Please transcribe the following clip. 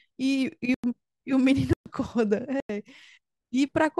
e, e o, e o menino acorda. É. E para